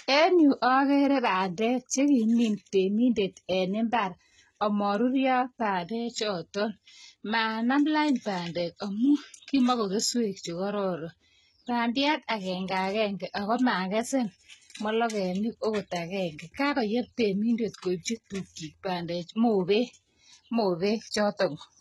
Enyu agere pandek chekimin temindet en imbar, amaruryo pandechotok. Manam lain pandek amu kima kokeswek chekororon. Pandiat agenge agenge ako magesen mologenik ako agenge. Kakoyep temindet koipchi tukchi pandechu mobek chotok